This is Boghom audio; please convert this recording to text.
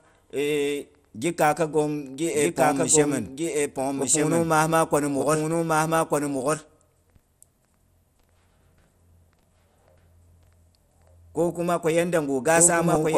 gi gi kaaka ghom ghi panghom mishe min ko pungnungh maa ma koni mwog'or. Ko kuma ko yanda gwu ga sam hawu ko